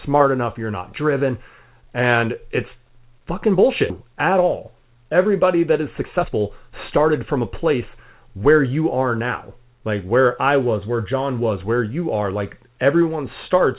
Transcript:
smart enough. You're not driven. And it's fucking bullshit. true at all. Everybody that is successful started from a place where you are now like where I was, where John was, where you are. Like everyone starts